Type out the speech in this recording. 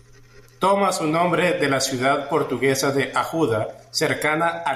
Toma su nombre de la ciudad portuguesa de Ajuda, cercana a